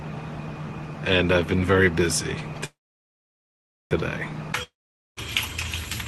and I've been very busy today.